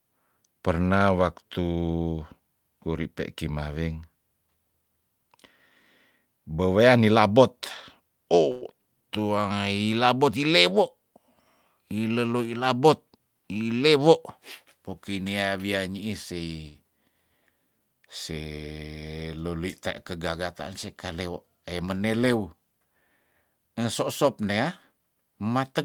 perna waktu kuri pe kimaweng bewea nilabot ow tuanga ilabot ilewo ileloi ilabot ilewo poki nea wianyii sei se leloi te kegagataan seka lewo emene lewu eng sosop neah mategar